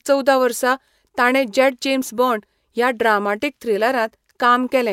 चवदा वर्सा, ताणें जॅट जेम्स बॉण्ड ह्या ड्रामाटीक थ्रिलरांत काम केलें.